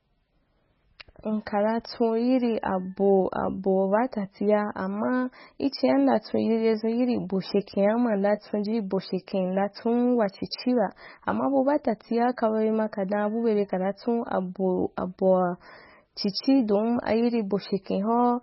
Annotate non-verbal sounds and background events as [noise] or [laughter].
nkara tsua yiri abo abo batatia, amma ichin’a ndatsun dedezun yirì bo fyekhenama nda tsunki bo fyekhen ndatsum bua chi cgiba, amma bu bataia [unintelligible] ma ka dau bube bekantsuu abo ab-aboa chichi don a yiri bo fyekhenhoa